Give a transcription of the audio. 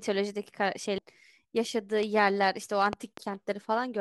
mitolojideki ka- şeylerin yaşadığı yerler, işte o antik kentleri falan